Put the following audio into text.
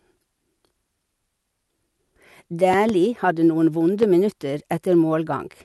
Dæhlie hadde noen vonde minutter etter målgang.